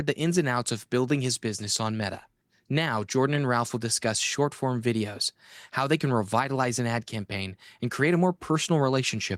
the ins and outs of building his business on Meta. Now, Jordan and Ralph will discuss short form videos, how they can revitalize an ad campaign, and create a more personal relationship